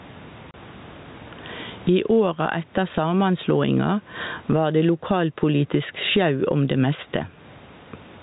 I åra etter samanslåinga var det lokalpolitisk sjau om det meste.